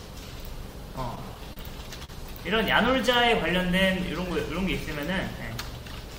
어. 이런 야놀자에 관련된 이런 거 이런 게 있으면은 네.